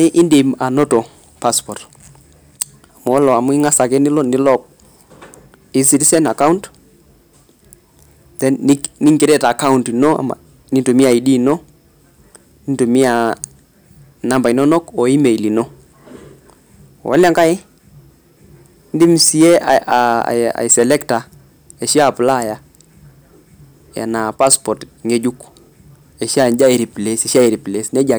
indim ainoto passport qmu ingasa ake nilo e citizen account nintumia id ino nimtumia namba inonok oimel ino ore enkae indim aiapplier, ashu ai replace nejia